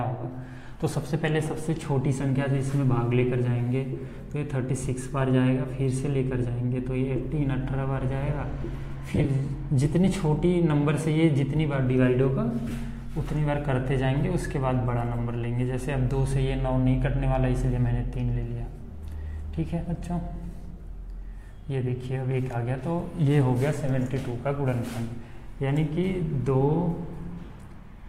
होगा तो सबसे पहले सबसे छोटी संख्या से इसमें भाग लेकर जाएंगे तो ये थर्टी सिक्स बार जाएगा फिर से लेकर जाएंगे तो ये एट्टीन अठारह बार जाएगा फिर जितनी छोटी नंबर से ये जितनी बार डिवाइड होगा उतनी बार करते जाएंगे उसके बाद बड़ा नंबर लेंगे जैसे अब दो से ये नौ नहीं कटने वाला इसलिए मैंने तीन ले लिया ठीक है बच्चों ये देखिए अब एक आ गया तो ये हो गया सेवेंटी टू का गुणनखंड यानी कि दो